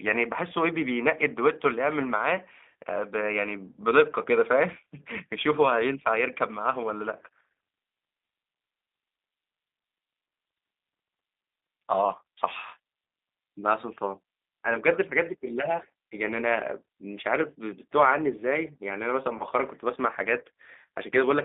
يعني بحسه ايه بي- بينقي الدويتو اللي يعمل معاه آه، ب- يعني بدقه كده فاهم يشوفوا هينفع يركب معاهم ولا لا اه صح ده سلطان انا بجد الحاجات دي كلها يعني انا مش عارف بتوع عني ازاي يعني انا مثلا مؤخرا كنت بسمع حاجات عشان كده بقول لك